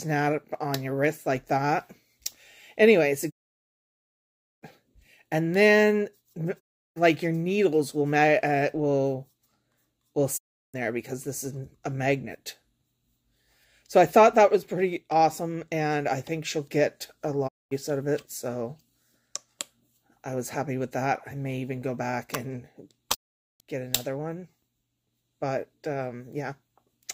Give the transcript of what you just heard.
snap on your wrist like that. Anyways, it and then like your needles will ma- uh, will will sit there because this is a magnet. So I thought that was pretty awesome, and I think she'll get a lot use out of it. So I was happy with that. I may even go back and get another one, but um, yeah.